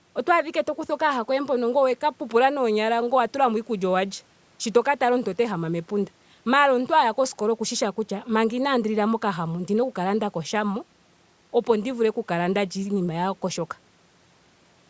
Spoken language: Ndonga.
oto adha ashike to kutha okayaha koye mpono ngoye owe ka pupula noonyala ngweye owa tulamo iikulya. ngoye owa lya. Sho to ka tala omuntu ota ehama mepunda. Maara omuntu aya koskola oku shishi owala kutya manga inaandi lila momakayaha muka ondina oku kala nda yoga mo opo ndi vulu oku kala nda lya iinima ya yogoka.